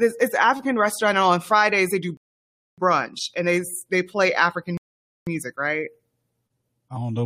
it's, it's African restaurant, and on Fridays they do brunch, and they they play African music, right? I don't know